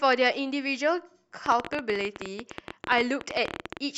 for their individual culpability I looked at each